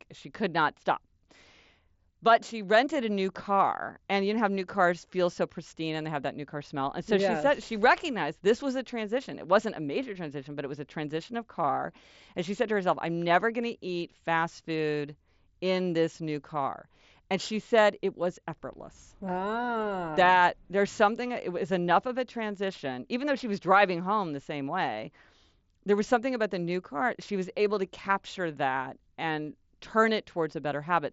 she could not stop but she rented a new car, and you know how new cars feel so pristine and they have that new car smell. And so yes. she said she recognized this was a transition. It wasn't a major transition, but it was a transition of car. And she said to herself, I'm never going to eat fast food in this new car. And she said it was effortless. Ah. That there's something, it was enough of a transition, even though she was driving home the same way, there was something about the new car. She was able to capture that and turn it towards a better habit.